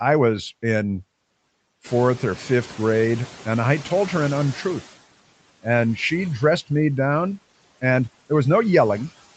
I was in fourth or fifth grade, and I told her an untruth. And she dressed me down, and there was no yelling.